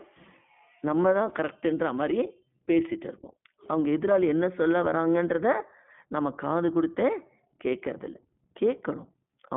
நம்ம தான் கரெக்டுன்ற மாதிரி பேசிகிட்டு இருப்போம் அவங்க எதிராளி என்ன சொல்ல வராங்கன்றத நம்ம காது கொடுத்தே கேட்கறதில்ல கேட்கணும்